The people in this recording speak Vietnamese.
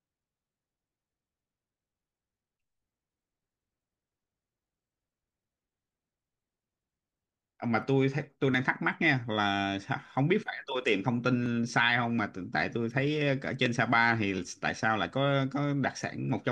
mà tôi thấy- tôi đang thắc mắc nha là sa- không biết phải tôi tìm thông tin sai không mà tự- tại tôi thấy ở trên Sapa thì tại sao lại có có đặc sản một trong